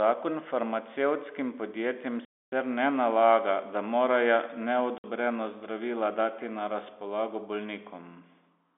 Zakon farmacevtskim podjetjem sicer ne nalaga, da morajo neodobrena zdravila dati na razpolago bolnikom.